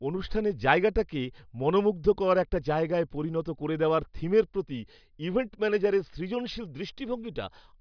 অনুষ্ঠানের জায়গাটাকে মনোমুগ্ধকর একটা জায়গায় পরিণত করে দেওয়া থিমের প্রতি ইভেন্ট ম্যানেজারের সৃজনশীল দৃষ্টিভঙ্গিটা